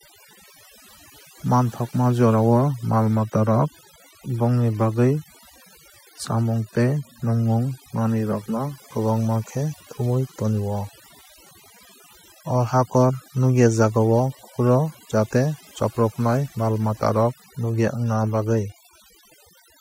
Manthokma jorao o mal mata rok bongni chamung tei nwngmung manwui rok no kwbangma khe thumwui toni o. O hakor no nugya jagao khur o jaate chopropnai mal mata rok nugya wngna bagwui.